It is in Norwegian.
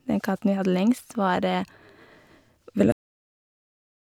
Den katten vi hadde lengst var vel måneder.